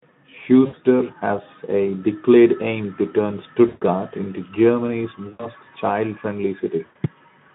Schuster has a declared aim to turn Stuttgart into Germany's most child-friendly city.